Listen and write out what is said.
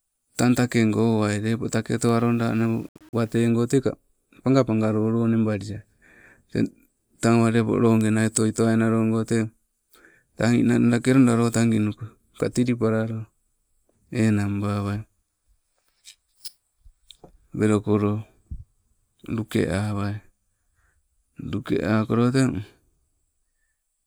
tang takego owai leppo take otoalodano wateego tekaa pagapagalo loo nebaliai. Teng tang awa lepo logenai otoi tomai nalogo tee, tang niinang kellodaloo taginukoo makaa tilipla loo, enang bawai, welokolo luke awai, luke akolo teng.